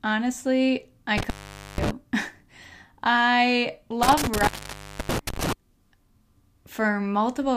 honestly, I you. I love for multiple